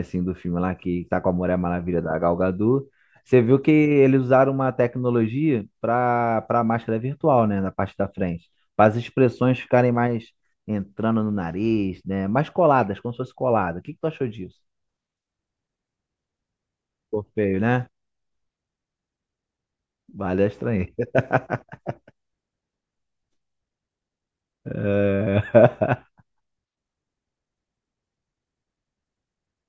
comecinho do filme lá que tá com a Mulher Maravilha da Gal Gadot, você viu que eles usaram uma tecnologia para para máscara virtual, né, na parte da frente, para as expressões ficarem mais entrando no nariz, né, mais coladas, como se fosse colada. O que que tu achou disso? Ficou feio, né? Vale a estranheza. É.